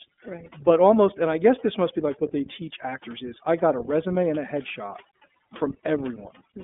Right. But almost, and I guess this must be like what they teach actors is I got a resume and a headshot from everyone.